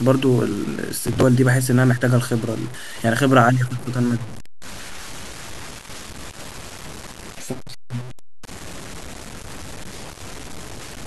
برضو ال- الدول دي بحس انها محتاجه الخبره ال- يعني خبره عاليه خاصه مدى